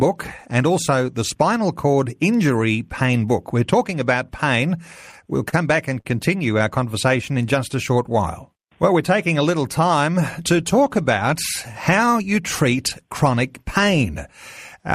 Book and also The Spinal Cord Injury Pain Book. We're talking about pain. We'll come back and continue our conversation in just a short while. Well, we're taking a little time to talk about how you treat chronic pain. Our